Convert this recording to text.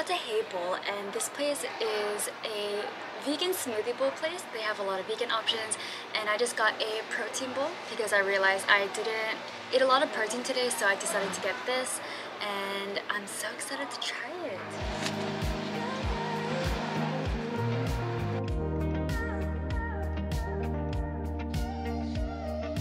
to Hay Bowl and this place is a vegan smoothie bowl place. They have a lot of vegan options and I just got a protein bowl because I realized I didn't eat a lot of protein today so I decided to get this and I'm so excited to try it.